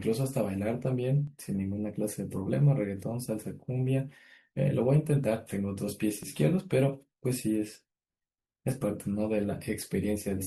incluso hasta bailar también, sin ninguna clase de problema, reggaetón, salsa, cumbia. Eh, lo voy a intentar, tengo dos pies izquierdos, pero pues sí es, es parte, ¿no? de la experiencia de